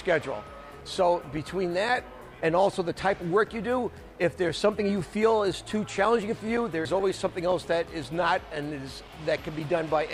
schedule. So between that and also the type of work you do, if there's something you feel is too challenging for you, there is always something else that is not and is that can be done by